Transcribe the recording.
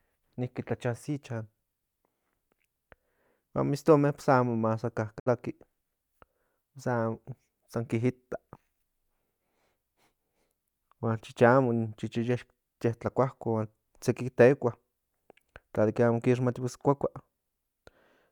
niki tlacha se ichan huan mistonme amo más aka kalaki amo san ki ita huan chichi amo in chichi ye tlakuakua huan seki tekua tla de ke amo kixmati pues kuakua